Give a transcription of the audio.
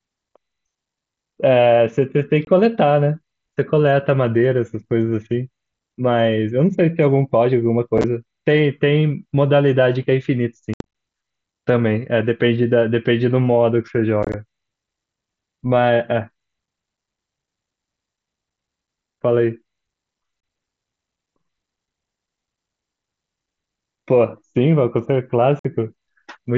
É, você te- tem que coletar, né? Você coleta madeira, essas coisas assim. Mas eu não sei se tem algum código, alguma coisa. Tem, tem modalidade que é infinito, sim. Também. É, depende da, depende do modo que você joga. Mas, é, falei. Pô, sim, Valkyrie clássico.